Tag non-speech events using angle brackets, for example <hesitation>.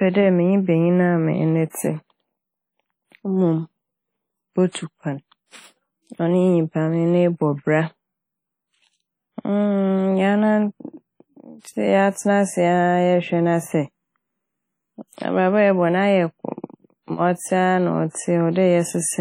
dɛ menye banyin a menye me tse mom botu kwan. Ɔno nye nyimpa a menye no robɔ bra <hesitation> Yɛanant- yɛatsena ase aa na yɛhwɛ na sɛ abrabɔ a yɛrobɔ no ayɛ ma ɔtse a na ɔtse, ɔwɔ dɛ yɛsesa